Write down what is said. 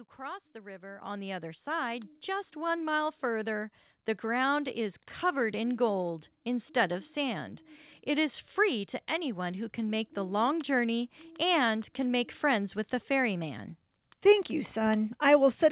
cross the river on the other side, just one mile further, the ground is covered in gold instead of sand. It is free to anyone who can make the long journey and can make friends with the ferryman. Thank you, son. I will set